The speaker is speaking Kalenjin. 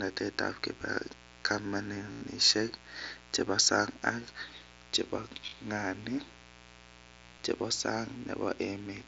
muswknotetab kamunishek chebo sang ak chebongani chebo sang nebo emet